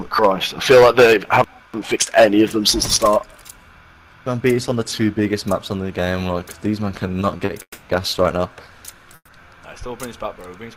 but Christ, I feel like they haven't fixed any of them since the start. Man, beat us on the two biggest maps on the game, like, these men cannot get gassed right now. Nah, still brings back, bro. Brings